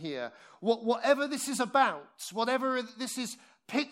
here, what, whatever this is about, whatever this is